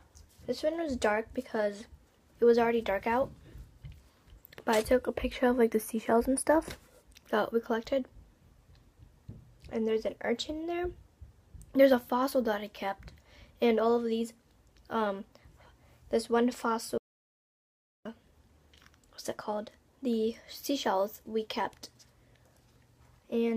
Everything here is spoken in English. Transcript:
This one was dark because it was already dark out but I took a picture of like the seashells and stuff that we collected. And there's an urchin there. There's a fossil that I kept. And all of these, um, this one fossil what's it called? The seashells we kept. And